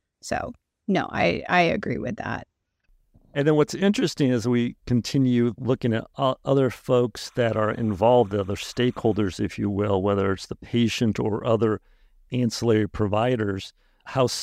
So, no, I I agree with that. And then what's interesting is we continue looking at other folks that are involved, other stakeholders, if you will, whether it's the patient or other ancillary providers, how